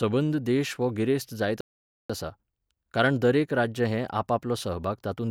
सबंद देश हो गिरेस्त जायत आसता. कारण दरेक राज्य हें आपापलो सहभाग तातूंत